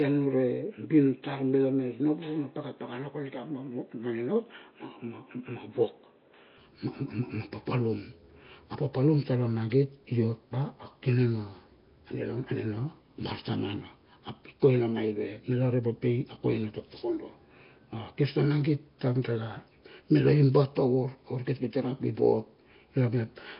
nunure bin tar mila me voro na pakapakana kodika manina ot ma ma wok ma ma papalum papalum tar a magit iot tar ma kidol na nilaun ananena na bartamana ap i koina mave. Mila repotai akoina taktakondo kir tamagit tar dala, mila imba taur a urkiti kiti ivot i lar mep